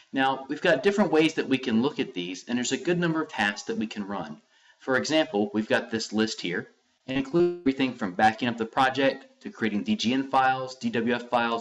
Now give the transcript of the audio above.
Now, we've got different ways that we can look at these, and there's a good number of tasks that we can run. For example, we've got this list here. It includes everything from backing up the project to creating DGN files, DWF files,